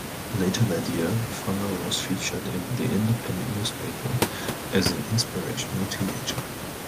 Later that year, Fuller was featured in "The Independent" newspaper as an "inspirational teenager".